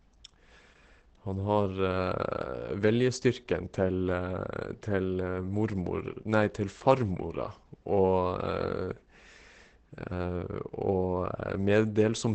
han har viljestyrken til til mormor nei til farmora, og og meddelsomheta